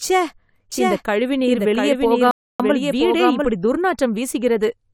சே.. இந்த கழிவுநீர் வெளியே போகாமல், வீடே இப்படி துர்நாற்றம் வீசுகிறது